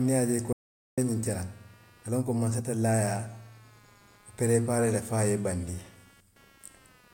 niŋ i ye a je i ko be ñiŋ kela, a loŋ ko mansa tallaa ye a pereepaaree le fo a ye i bandii